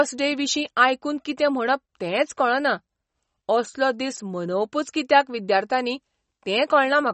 Day विशीं आयकून कितें म्हणप तेंच कळना. असलो दीस मनोवपूच कित्याक विद्यार्थ्यांनी तें कळना म्हाका.